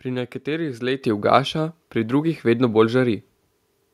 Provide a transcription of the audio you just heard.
Pri nekaterih z leti ugaša, pri drugih vedno bolj žari.